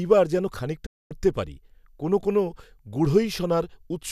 এই বার যেন খানিকটা ধরতে পারি, কোনও কোনও গূঢ়ৈষণার